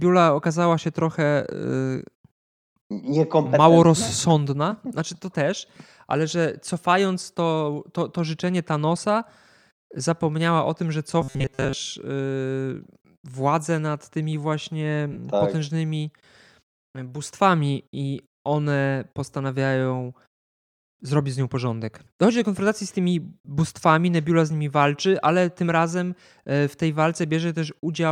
Nebula okazała się trochę yy, mało rozsądna. Znaczy to też, ale że cofając to, to, to życzenie Thanosa, zapomniała o tym, że cofnie też yy, władzę nad tymi właśnie tak. potężnymi bóstwami i one postanawiają zrobić z nią porządek. Dochodzi do konfrontacji z tymi bóstwami, Nebula z nimi walczy, ale tym razem e, w tej walce bierze też udział